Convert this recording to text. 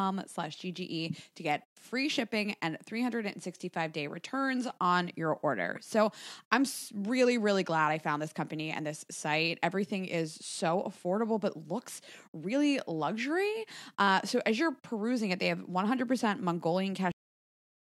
slash GGE to get free shipping and 365 day returns on your order. So I'm really, really glad I found this company and this site. Everything is so affordable but looks really luxury. Uh, so as you're perusing it, they have 100% Mongolian cashmere